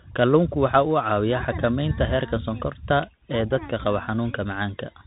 Kalluunku waxa uu caawiyaa xakamaynta heerka sonkorta ee dadka qaba xanuunka macaanka.